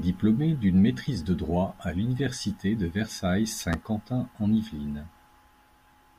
diplômé d'une maîtrise de droit à l'Université de Versailles-Saint-Quentin-en-Yvelines.